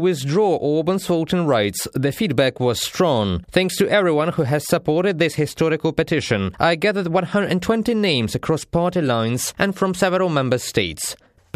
withdraw Orban's voting rights. The feedback was strong. Thanks to everyone who has supported this historical petition. I gathered 120 names across party lines and from several member states.